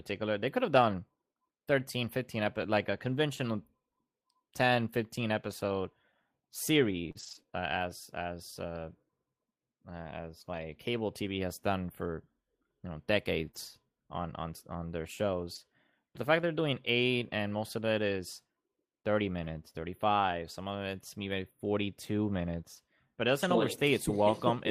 particular. They could have done 13, 15, like a conventional 10, 15 episode series uh, as as uh, uh as like cable TV has done for you know decades on on on their shows. But the fact they're doing eight and most of it is 30 minutes, 35, some of it's maybe 42 minutes but it doesn't Sweet. overstay its welcome.